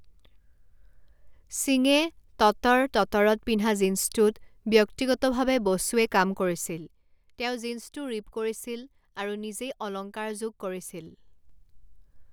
সিঙে ততড় ততড়ত পিন্ধা জিন্সটোত ব্যক্তিগতভাৱে বসুৱে কাম কৰিছিল; তেওঁ জিন্সটো ৰিপ কৰিছিল আৰু নিজেই অলংকাৰযোগ কৰিছিল।